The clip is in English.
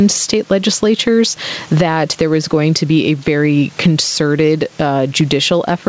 to state legislatures that there was going to be a very concerted uh, judicial effort